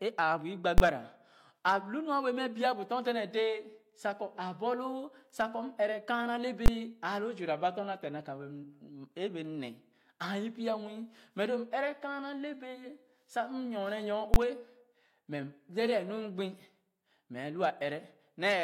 é ããbu i gbagbara a lu nu a wɛɛ mɛ bia bu tɔr dèdèn dẽẽ sa kɔ a borloo sa kŋ m ɛrɛ kaana le bɛɛ aa loo zuwura ba tɔ na te- na ka wɛ m é bɛɛ m ne ãã i pya nwii m doo m ɛrɛ kaana le bɛɛ sa m nyore nyor-ue mɛ m dèdèn lu m gbi mɛ a lu a ɛrɛ ne ɛɛ